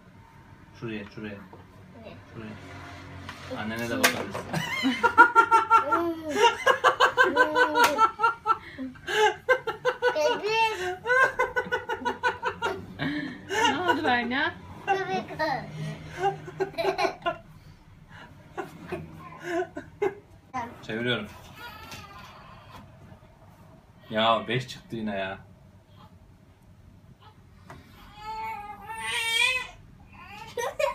Şuraya, şuraya. Şuraya. Annene de bakarız. ne oldu Berna? Çeviriyorum. Ya 5 çıktı yine ya.